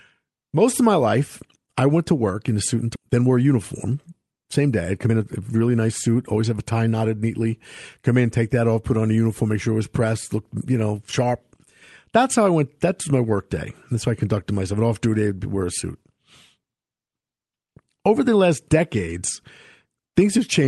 Most of my life, I went to work in a suit and then wore a uniform. Same day, I'd come in a really nice suit, always have a tie knotted neatly, come in, take that off, put on a uniform, make sure it was pressed, look, you know, sharp. That's how I went. That's my work day. That's how I conducted myself. An off duty, I'd wear a suit over the last decades, things have changed